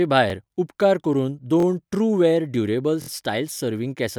भायर, उपकार करून दोन Trueware durable styles serving casserole